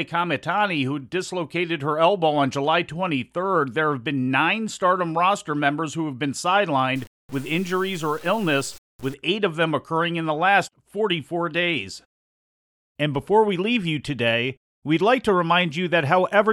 Kamitani, who dislocated her elbow on July 23rd. There have been nine Stardom roster members who have been sidelined with injuries or illness with eight of them occurring in the last 44 days. And before we leave you today, we'd like to remind you that however